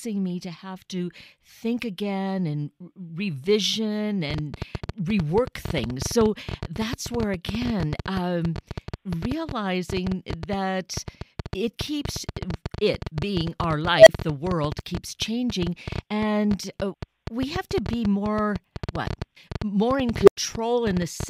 me to have to think again and revision and rework things. So that's where again um realizing that it keeps it being our life, the world keeps changing, and uh, we have to be more what? More in control in the